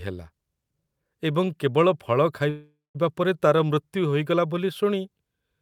ହେଲା, ଏବଂ କେବଳ ଫଳ ଖାଇବା ପରେ ତା'ର ମୃତ୍ୟୁ ହୋଇଗଲା ବୋଲି ଶୁଣି